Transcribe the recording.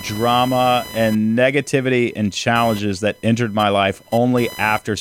drama, and negativity and challenges that entered my life only after